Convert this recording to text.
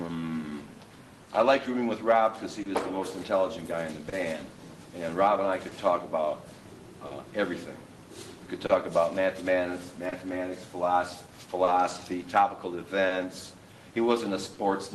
I liked rooming with Rob because he was the most intelligent guy in the band. And Rob and I could talk about uh, everything could talk about mathematics, mathematics philosophy, topical events. He wasn't a sports